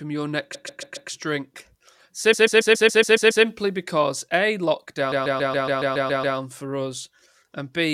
your next drink, simply because a lockdown for us, and b